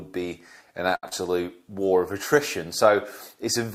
be an absolute war of attrition. So it's a